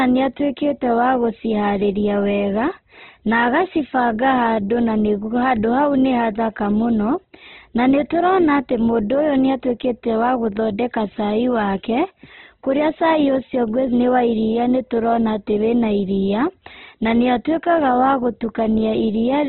nĩ atwĩkĩte wa gũciharĩria wega, na agacibanga handũ, na handũ hau nĩ hathaka mũno, na nĩ tũrona atĩ mũndũ ũyũ nĩ atwĩkĩte wa gũthondeka cai wake, kũrĩa cai wake nĩ wa iria, nĩtũrona atĩ wĩna iria, na nĩ atwĩkaga wa gũtukania iria